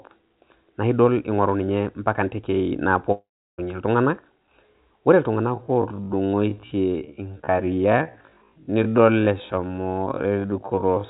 naa idol ingoru ninye ompaka intekei naapuo asarunyie iltunganak ,ore iltunganak otudungoitie nkariak nidol eshomo red cross